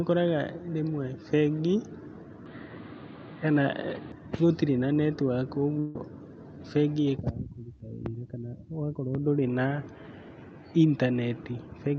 niũkoraga rĩmwe bengi gũtirĩ na netiwaki, ũguo bengi ikaga kũruta wĩra kana ĩgakorwo ndũrĩ na intaneti bengi